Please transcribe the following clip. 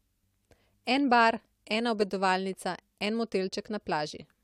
En bar, ena obedovalnica, en motelček na plaži.